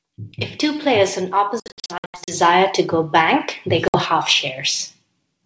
If two players on opposite sides desire to "go bank", they go half shares.